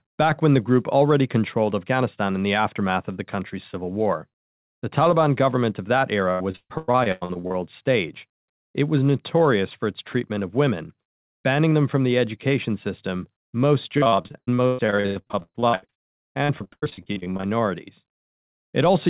back when the group already controlled Afghanistan in the aftermath of the country's civil war. The Taliban government of that era was a pariah on the world stage. It was notorious for its treatment of women, banning them from the education system, most jobs, and most areas of public life and for persecuting minorities. It also